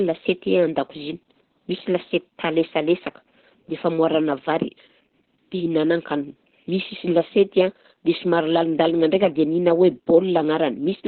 lasiety an-dakozia, misy lasiety talesalesaka dia famoarana vary dia ihinanan-kanina, misy isy lasiety, dia somary lalindaligna ndraika dia ny ina hoe bol agnarany, misy